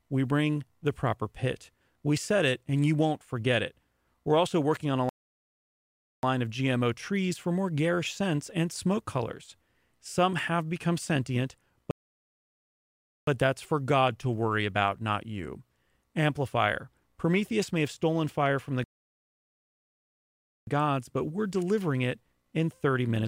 We bring the proper pit. We set it and you won't forget it. We're also working on a line of GMO trees for more garish scents and smoke colors. Some have become sentient, but that's for God to worry about, not you. Amplifier Prometheus may have stolen fire from the gods, but we're delivering it in 30 minutes